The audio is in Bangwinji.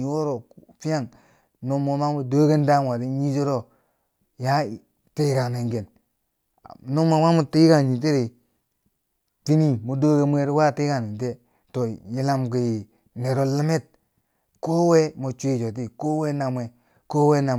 wuro no mo mamo doken damuwari, nii churo an tikan nen ken, no ma mwa tikang nii tiri, fini mo doken mweri yichi yan tikang nen gen no mamun tikan yitiri fini no mun doken di we a tikan nen tiye? to yilam ki nero Lumer kowe mo chwi choti kowa na bwe kowe na